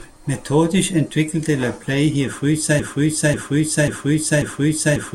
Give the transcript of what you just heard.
Methodisch entwickelte Le Play hier frühzeitig